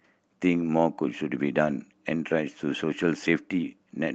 think more could should be done to social safety net